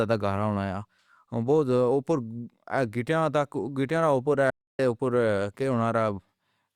زیادہ گہرا ہونا۔ اب اوہ اُپر گھٹیا تک گھٹیا تے اُپر اُپر دے اُنہارا